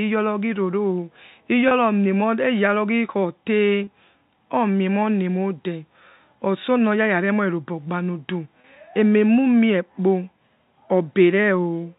eyariyorcogiro yong omiems eyarogi khote omiemonemode osonoyararemos robogbarnadu ememu miekpo obere o